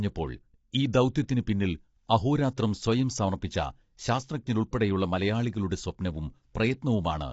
പാഞ്ഞപ്പോൾ ഈ ദൗത്യത്തിനു പിന്നിൽ അഹോരാത്രം സ്വയം സമർപ്പിച്ച ശാസ്ത്രജ്ഞരുൾപ്പെടെയുള്ള മലയാളികളുടെ സ്വപ്നവും പ്രയത്നവുമാണ്